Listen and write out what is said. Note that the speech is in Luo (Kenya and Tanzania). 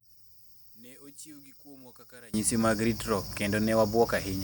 Ne ochiwgi kuomwa kaka ranyisi mag ritruok, kendo newabuok ahinya